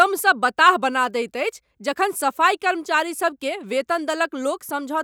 एकदमसँ बताह बना दैत अछि जखन सफाइ कर्मचारी सबकेँ वेतन दलक लोक समझौताक